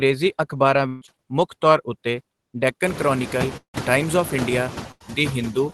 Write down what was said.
ਅੰਗਰੇਜ਼ੀ ਅਖ਼ਬਾਰਾਂ ਵਿੱਚ ਮੁੱਖ ਤੌਰ ਉੱਤੇ Deccan chronicle, times of India, the Hindu